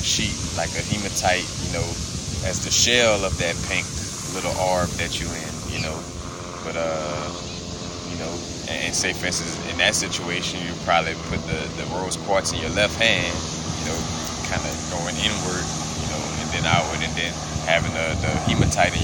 sheet, like a hematite, you know, as the shell of that pink little orb that you in, you know. But uh say for instance in that situation you probably put the, the rose quartz in your left hand, you know, kind of going inward, you know, and then outward, and then having the, the hematite in